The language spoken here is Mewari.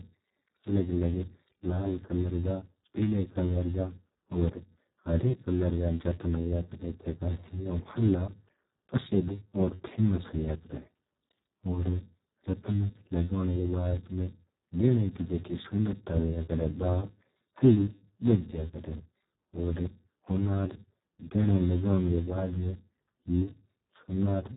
बिनमा लाल पीलो हरों कालो धोलो नीलों का ही प्रकार रा रत्ना होया करा है। पर रासिया रा हिसाब ऊ भी आ कम्म करया करा है इन्मा काही ही प्रकार का